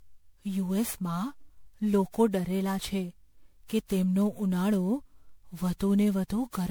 યુ.એસ.માં લોકો ડરેલા છે કે તેમનો ઉનાળો વધુને વધુ